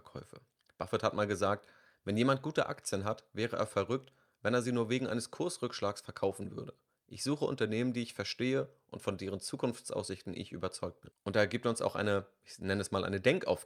Buffett hat mal gesagt, wenn jemand gute Aktien hat, wäre er verrückt, wenn er sie nur wegen eines Kursrückschlags verkaufen würde. Ich suche Unternehmen, die ich verstehe und von deren Zukunftsaussichten ich überzeugt bin. Und da gibt uns auch eine, ich nenne es mal eine Denkaufgabe